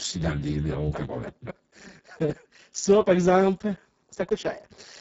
dans le deal, il n'y a aucun problème. Ça, par exemple, ça coûte cher.